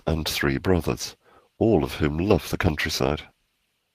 and three brothers, all of whom love the countryside